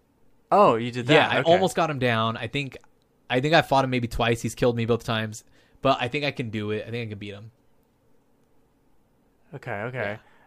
Oh, you did that. Yeah, okay. I almost got him down. I think, I think I fought him maybe twice. He's killed me both times, but I think I can do it. I think I can beat him. Okay. Okay.